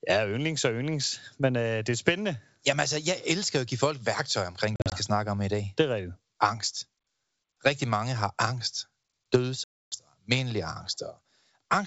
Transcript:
Ja, yndlings og yndlings, men øh, det er spændende. Jamen altså, jeg elsker at give folk værktøj omkring, ja. det vi skal snakke om i dag. Det er rigtigt. Angst. Rigtig mange har angst. Dødsangst, almindelig angst og angst